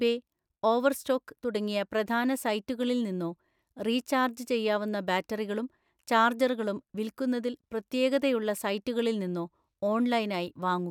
Overstock തുടങ്ങിയ പ്രധാന സൈറ്റുകളിൽ നിന്നോ, റീചാർജ് ചെയ്യാവുന്ന ബാറ്ററികളും ചാർജറുകളും വിൽക്കുന്നതിൽ പ്രത്യേകതയുള്ള സൈറ്റുകളിൽ നിന്നോ ഓൺലൈനായി വാങ്ങുക.